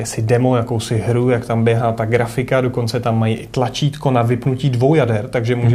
jakési demo, jakousi hru, jak tam běhá ta grafika, dokonce tam mají i tlačítko na vypnutí dvou jader, takže může